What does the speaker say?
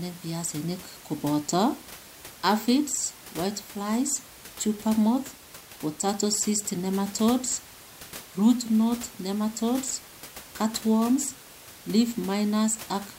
eng' piasinik koboto:Aphids, white flies, tuber moth, potato cyst nematodes , root knot nematodes, cutworms, leaf miners ak